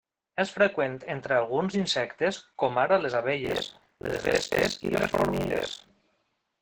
És freqüent entre alguns insectes, com ara les abelles, les vespes i les formigues.